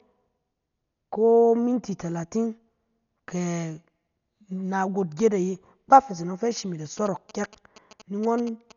ko- minti talatin kɛ na goot gyat ayi, kpaf izen ɔng fɛ ashi me da sɔrɔk e, ni ngon